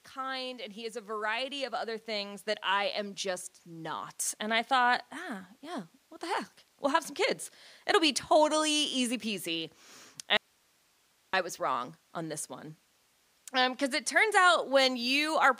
kind and he is a variety of other things that I am just not. And I thought, ah, yeah, what the heck? We'll have some kids. It'll be totally easy peasy. And I was wrong on this one. Because um, it turns out when you are